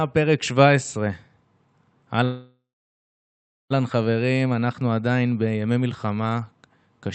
פרק 17. אהלן חברים, אנחנו עדיין בימי מלחמה